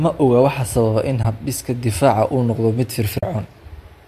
oga waxa sababa in habdhiska difaaca uu noqdo mid firfircoon.